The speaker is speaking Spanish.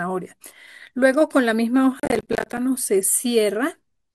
zanahoria. Luego con la misma hoja del plátano se cierra